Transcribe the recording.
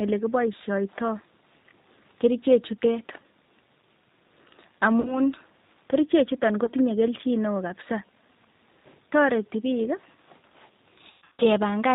ele kiboisioito kerichejutet amun kerichechuto kotinye kelchin neo kabisa. Toreti biik kebangan